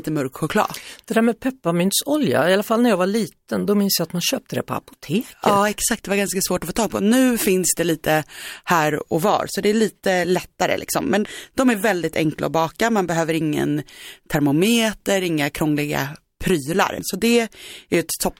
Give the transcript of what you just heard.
lite mörk choklad. Det där med pepparmyntsolja, i alla fall när jag var liten, då minns jag att man köpte det på apoteket. Ja exakt, det var ganska svårt att få tag på. Nu finns det lite här och var, så det är lite lättare liksom. Men de är väldigt enkla att baka, man behöver ingen termometer, inga krångliga prylar. Så det är ett